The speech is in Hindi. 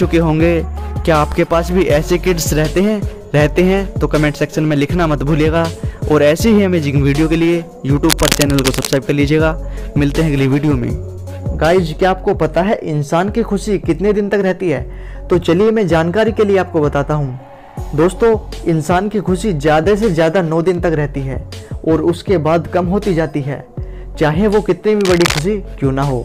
चुके होंगे क्या आपके पास भी ऐसे किड्स रहते हैं रहते हैं तो कमेंट सेक्शन में लिखना मत भूलिएगा और ऐसे ही अमेजिंग वीडियो के लिए यूट्यूब पर चैनल को सब्सक्राइब कर लीजिएगा मिलते हैं अगली वीडियो में गाइज क्या आपको पता है इंसान की खुशी कितने दिन तक रहती है तो चलिए मैं जानकारी के लिए आपको बताता हूँ दोस्तों इंसान की खुशी ज़्यादा से ज़्यादा नौ दिन तक रहती है और उसके बाद कम होती जाती है चाहे वो कितनी भी बड़ी खुशी क्यों ना हो